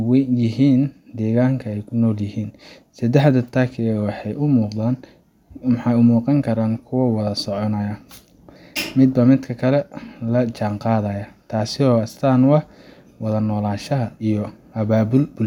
yihiin deegaanka ay ku nool yihiin. Saddexda turkey waxay u muuqan karaan kuwo wada soconaya, midba midka kale la jaanqaadaya taas oo astaan u ah wada noolaansho iyo abaabul